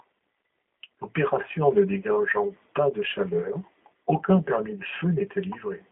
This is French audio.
L'opération ne dégageant pas de chaleur, aucun permis feu n'est délivré.